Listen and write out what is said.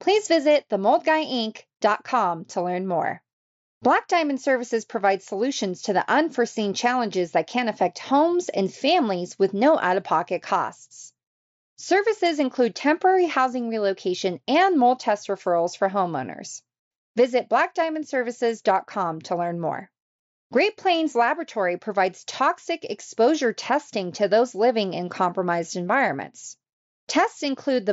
Please visit themoldguyinc.com to learn more. Black Diamond Services provides solutions to the unforeseen challenges that can affect homes and families with no out of pocket costs. Services include temporary housing relocation and mold test referrals for homeowners. Visit blackdiamondservices.com to learn more. Great Plains Laboratory provides toxic exposure testing to those living in compromised environments. Tests include the